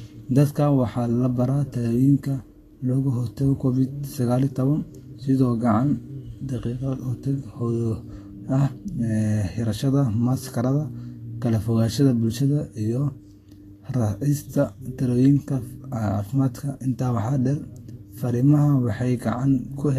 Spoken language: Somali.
Dadka waxaa la baray tallaabooyinka looga hortago COVID-19 sida gacan dhaqidda joogtada ah, xirashada maaskarada, kala fogaanshaha bulshada, iyo raacista talooyinka caafimaad. Intaa waxaa dheer, fariimahan waxay gacan ka